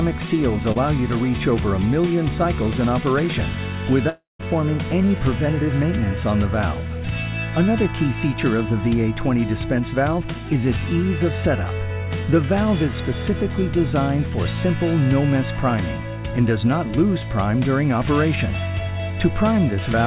seals allow you to reach over a million cycles in operation without performing any preventative maintenance on the valve. Another key feature of the VA20 dispense valve is its ease of setup. The valve is specifically designed for simple no-mess priming and does not lose prime during operation. To prime this valve,